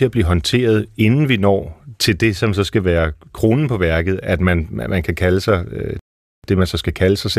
at blive håndteret, inden vi når til det, som så skal være kronen på værket, at man, man kan kalde sig, øh, det man så skal kalde sig,